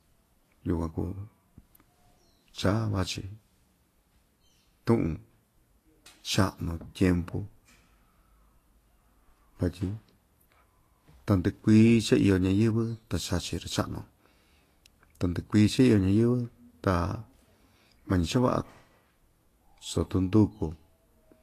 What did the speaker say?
yukuan kuu cha vachi tuꞌun chaꞌnu tyempu vatyi tandɨꞌɨ kui cha iyo ñayɨ́vɨ́ ta chachi ra‑chaꞌnu tandɨꞌɨ kui cha iyo ñayɨ́vɨ́ ta mañi cha vaꞌa kuu so tu nduku‑yo